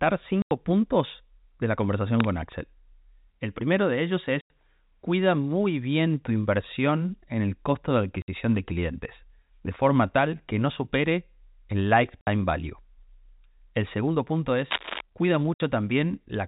cinco puntos de la conversación con Axel. El primero de ellos es cuida muy bien tu inversión en el costo de adquisición de clientes, de forma tal que no supere el lifetime value. El segundo punto es, cuida mucho también la